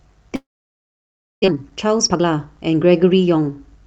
Wan Charles Paglar and Gregory Yong